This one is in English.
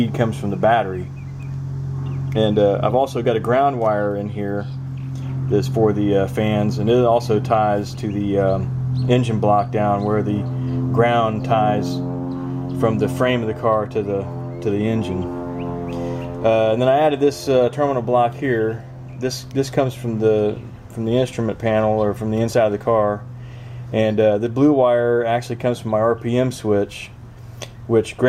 comes from the battery. And uh, I've also got a ground wire in here that's for the uh, fans and it also ties to the um, engine block down where the ground ties from the frame of the car to the to the engine. Uh, and then I added this uh, terminal block here. This this comes from the from the instrument panel or from the inside of the car. And uh, the blue wire actually comes from my RPM switch, which